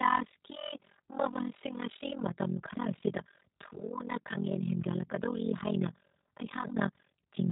ꯒ꯭ꯌꯥꯁꯀꯤ ꯃꯃꯜꯁꯤꯡ ꯑꯁꯤ ꯃꯇꯝ ꯈꯔ ꯑꯁꯤꯗ ꯊꯨꯅ ꯈꯪꯍꯦꯟ ꯍꯦꯟꯒꯠꯂꯛꯀꯗꯧꯔꯤ ꯍꯥꯏꯅ ꯑꯩꯍꯥꯛꯅ